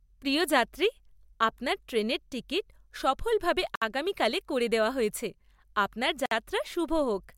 প্রিয় যাত্রী, আপনার ট্রেনের টিকিট সফলভাবে আগামীকালে করে দেওয়া হয়েছে। আপনার যাত্রা শুভ হোক!